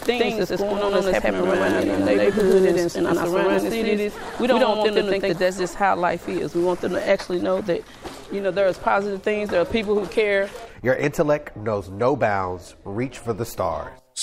things that's going on, that's happening around in our neighborhood and in our surrounding cities, we don't want them to think that that's just how life is. We want them to actually know that, you know, there's positive things, there are people who care, your intellect knows no bounds. Reach for the stars.